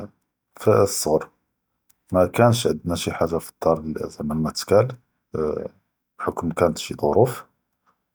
פ ס’סור, מא כאנש ענדנא פ לדאר זעמא תתקאל ח’כ’ם כנת שאי צורוף,